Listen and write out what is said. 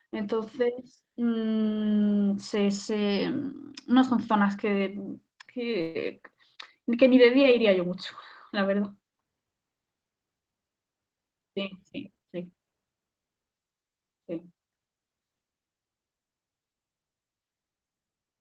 Entonces, mm, se, se- mm, no son zonas que, que, que ni de día iría yo mucho, la verdad. Sí, sí, sí, sí.